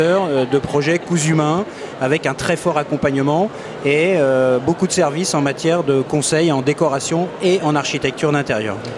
euh, de projets coûts humains, avec un très fort accompagnement et euh, beaucoup de services en matière de conseils en décoration et en architecture d'intérieur.